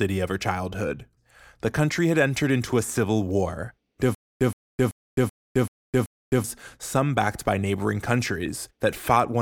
city of her childhood. The country had entered into a civil war, divided some backed by neighboring countries, that fought one